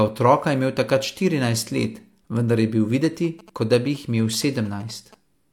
otroka je imel takrat štirinajst let, vendar je bil videti, kot bi jih imel sedemnajst.